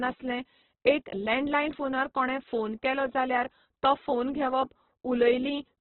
नासलें एक लेंडलायन फोनार कोणें फोन केलो जाल्यार तो फोन घेवप उलयलीं